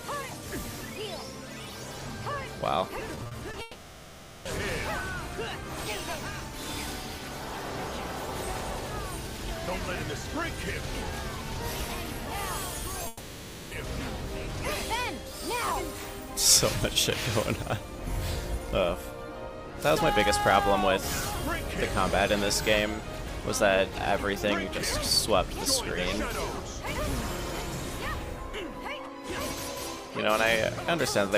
Wow. ahead. Don't let him break him. him. Then, now. So much shit going on. Ugh. That was my biggest problem with the combat in this game, was that everything just swept the screen. You know, and I understand they